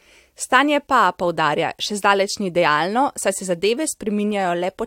Stanje pa, poudarja, še zdaleč ni idealno, saj se zadeve spreminjajo le